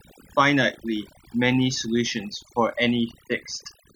finitely many solutions for any fixed